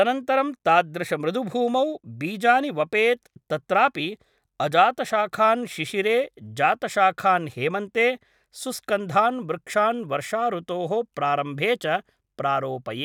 तदनन्तरं तादृशमृदुभूमौ बीजानि वपेत् तत्रापि अजातशाखान् शिशिरे जातशाखान् हेमन्ते सुस्कन्धान्‌ वृक्षान् वर्षाऋतोः प्रारम्भे च प्रारोपयेत्